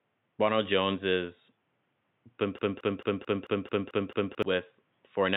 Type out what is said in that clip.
ronald jones has been with Fournette